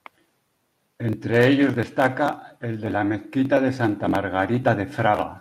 Entre ellos destaca el de la Mezquita de Santa Margarita de Fraga.